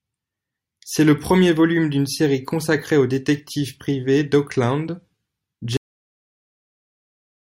C'est le premier volume d'une série consacrée au détective privé d'Oakland, Jeri